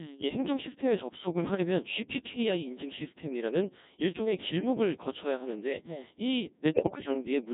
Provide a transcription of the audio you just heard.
음. 이 행정 시스템에 접속을 하려면 GPKI 인증 시스템이라는 일종 일종의 길목을 거쳐야 하는데 네. 이 네트워크 장비에